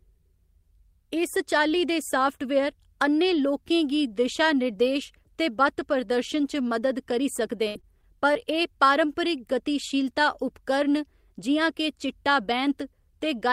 इस चाल्ली दे साफ्टवेयर अ'न्नें लोकें गी दिशानिर्देश ते बत्त प्रदर्शन च मदद करी सकदे न, पर एह्‌‌ पारंपरिक गतिशीलता उपकरण जि'यां के चिट्टा बैंत ते